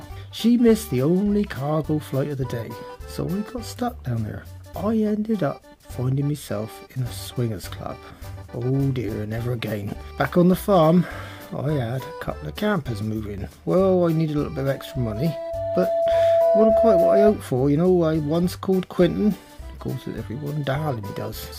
She missed the only cargo flight of the day, so I got stuck down there. I ended up finding myself in a swingers club. Oh dear, never again. Back on the farm, I had a couple of campers moving. Well, I needed a little bit of extra money, but it wasn't quite what I hoped for. You know, I once called Quentin goes with everyone. Darling does. So